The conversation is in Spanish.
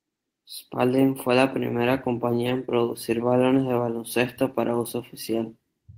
Spalding fue la primera compañía en producir balones de baloncesto para uso oficial.